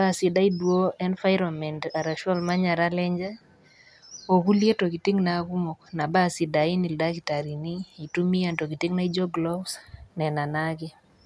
tanaa sidai duo environment anaa olmanyara lenye o kulie tokitin naa kumok nabaa sidain ildakitarini, eitumia intokitin naijo gloves nena naake.